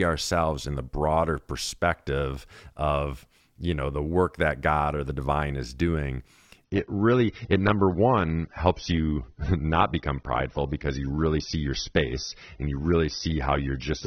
ourselves in the broader perspective of, you know, the work that God or the divine is doing, it really it number one helps you not become prideful because you really see your space and you really see how you're just